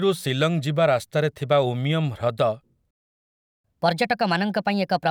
ଶିଲଂ ଯିବା ରାସ୍ତାରେ ଥିବା ଉମିୟମ୍ ହ୍ରଦ ପର୍ଯ୍ୟଟକମାନଙ୍କ ପାଇଁ ଏକ